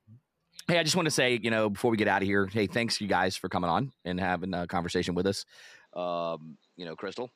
hey, I just want to say, you know, before we get out of here, hey, thanks you guys for coming on and having a conversation with us. Um, you know, Crystal,